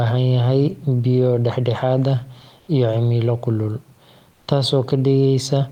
baahan yahay biyo dhexdhexaad ah iyo cimilo kulul – taasoo ka dhigeysa